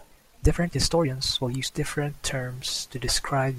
Different historians will use different terms to describe